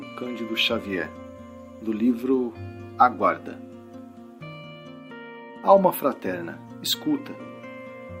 Cândido Xavier, do livro Aguarda. Alma fraterna, escuta.